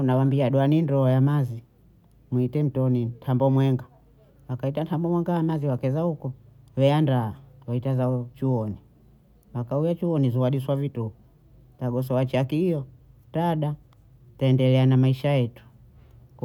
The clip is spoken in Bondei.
nawambia doha ni ndoa ya mazi niite mtoni tambo mwenga, akaita ntambo mwenga aha maziwa za huko we andaa waita zau chuoni nakawe chuoni zuadisa vituhu, kagosowa chaki hiyo tada, taendelea na Maisha yetu, ko